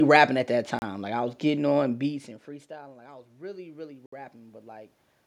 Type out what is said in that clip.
rapping at that time. Like I was getting on beats and freestyling. Like I was really, really rapping, but like